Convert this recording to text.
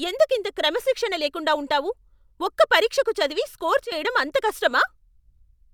ఎందుకింత క్రమశిక్షణ లేకుండా ఉంటావు? ఒక్క పరీక్షకు చదివి స్కోర్ చేయడం అంత కష్టమా?